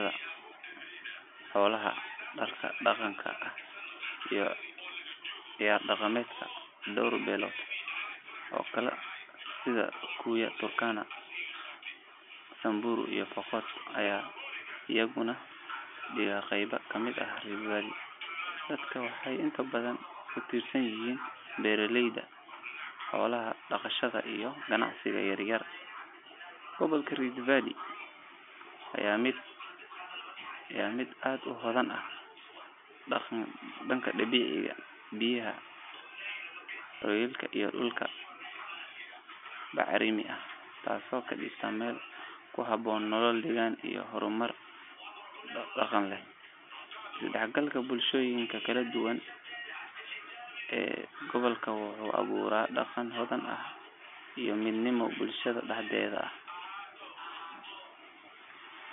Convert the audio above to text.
xoolaha, dharka dhaqanka ah iyo ciyaar dhaqameedka. Dhowr beelood oo kale sida Kikuyu, Turkana, Samburu iyo Pokot ayaa iyaguna dega qaybo ka mid ah Rift Valley. Dadkan waxay inta badan ku tiirsan yihiin beeraleyda, xoolo dhaqashada iyo ganacsiga yar yar. Gobolka Rift Valley waa mid aad u hodan ah dhanka dabiiciga, biyaha harooyinka, iyo dhulka bacrimi ah taasoo ka dhigta meel ku habboon nolol degan iyo horumar dhaqaale. Is dhexgalka bulshooyinka kala duwan ee dega gobolka wuxuu abuuraa dhaqan hodan ah iyo midnimo bulshada dhexdeeda ah.